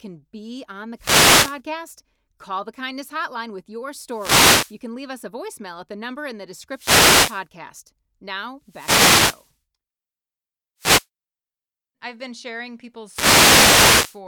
can be on the Kindness Podcast? Call the Kindness Hotline with your story. You can leave us a voicemail at the number in the description of this podcast. Now, back to the show. I've been sharing people's stories of kindness